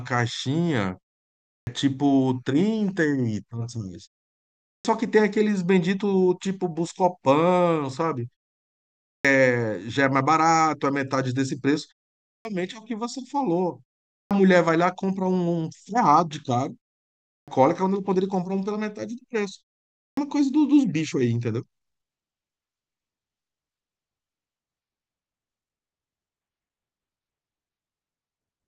caixinha tipo 30 e tantos reais. só que tem aqueles bendito tipo Buscopan, sabe? é, já é mais barato, é metade desse preço, realmente é o que você falou. mulher vai lá, compra um, um ferrado de caro cólica, quando eu poderia comprar um pela metade do preço. mesma coisa do- dos bichos aí, entendeu?